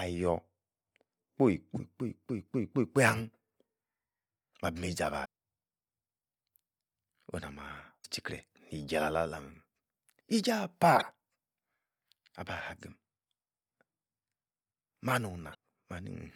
abah-yor kpoi-kpoi, Kpoi-kpoi-Kpoi- kροi-Κροi-κροi ahin, mabi-meizi abazi, onah-mah!! abi-ti-krebate niei-ji ala-lala meh- meh, teija-ahpah, aba-ha-gim mah-nunh-nah? mah-ni uhmm!!